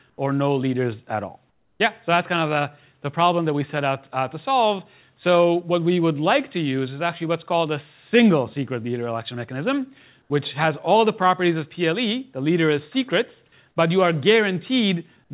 or no leaders at all. Yeah, so that's kind of the, the problem that we set out uh, to solve. So what we would like to use is actually what's called a single secret leader election mechanism, which has all the properties of PLE. The leader is secret, but you are guaranteed